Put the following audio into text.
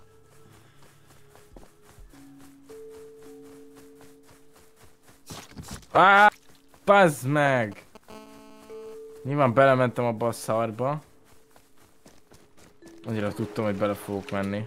Ah, bazd meg! Nyilván belementem abba a szarba. Annyira tudtam, hogy bele fogok menni.